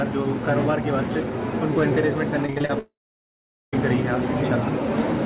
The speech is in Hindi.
जो कारोबार के वास्ते उनको इंक्रेजमेंट करने के लिए शॉपिंग करिए यहाँ से इन